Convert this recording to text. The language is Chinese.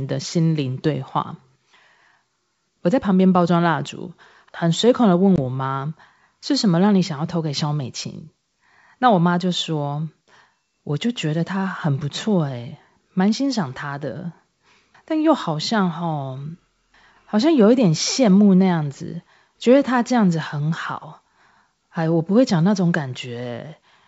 的心灵对话。我在旁边包装蜡烛，很随口的问我妈。是什么让你想要投给肖美琴？那我妈就说：“我就觉得她很不错哎，蛮欣赏她的，但又好像哈，好像有一点羡慕那样子，觉得她这样子很好。哎，我不会讲那种感觉，